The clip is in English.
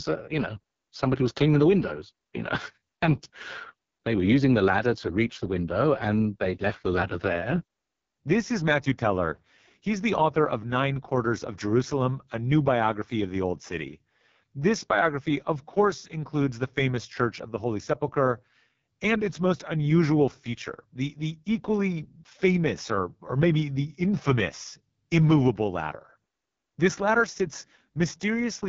uh, you know, somebody was cleaning the windows, you know, and they were using the ladder to reach the window and they left the ladder there. This is Matthew Teller. He's the author of Nine Quarters of Jerusalem, a new biography of the Old City. This biography, of course, includes the famous Church of the Holy Sepulchre and its most unusual feature the, the equally famous or, or maybe the infamous immovable ladder. This ladder sits mysteriously